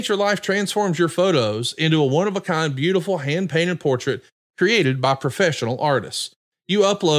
Your Life transforms your photos into a one of a kind, beautiful hand painted portrait created by professional artists. You upload